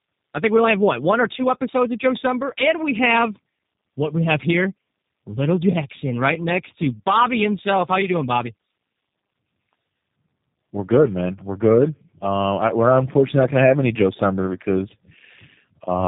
I think we only have what one or two episodes of Joe Sumber, and we have what we have here, Little Jackson, right next to Bobby himself. How you doing, Bobby? We're good, man. We're good. Um, I, we're unfortunately not going to have any Joe Summer because